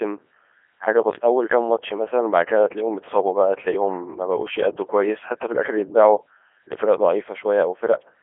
حاجة بس أول كام ماتش مثلا بعد كده تلاقيهم اتصابوا بقى تلاقيهم ما بقوش يأدوا كويس حتى في الآخر يتباعوا لفرق ضعيفة شوية أو فرق